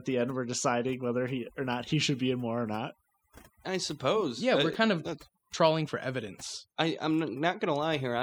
at the end we're deciding whether he or not he should be in more or not i suppose yeah I, we're uh, kind of trawling for evidence i i'm not gonna lie here